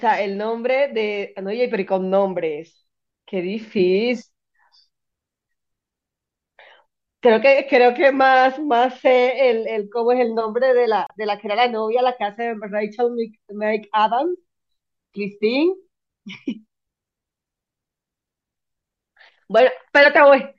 sea, el nombre de. ah, No, oye pero y con nombres. Qué difícil. Creo que, creo que más, más sé el, el cómo es el nombre de la, de la que era la novia, la que hace Rachel Mc- McAdams, Christine. Bueno, pero te voy.